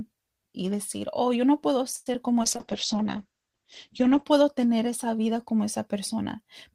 y decir, oh, yo no puedo ser como esa persona. Yo no puedo tener esa vida como esa persona,